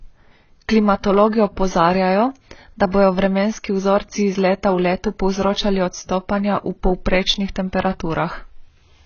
Klimatologi opozarjajo, da bodo vremenski vzorci iz leta v leto povzročali odstopanja v povprečnih temperaturah.